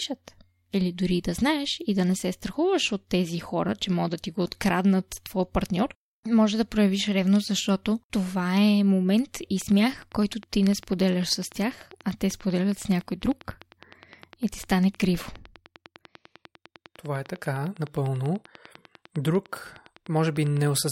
пишат. Или дори да знаеш и да не се страхуваш от тези хора, че могат да ти го откраднат твой партньор, може да проявиш ревност, защото това е момент и смях, който ти не споделяш с тях, а те споделят с някой друг и ти стане криво. Това е така, напълно. Друг, може би неосъзнат